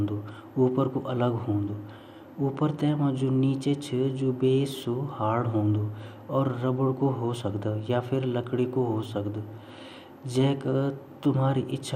अर जु माथो भाग वोन उ पता नि क्या ब्वन वेते फिर वेगा जु तस्मा वोना वेगि जु जीब वोनी अर वेगा